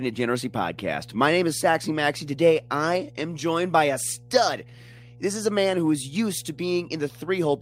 Degeneracy Podcast. My name is Saxy Maxy. Today, I am joined by a stud. This is a man who is used to being in the three hole,